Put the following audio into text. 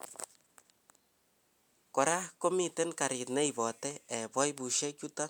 koraa komiten karit neibate baibushek chuton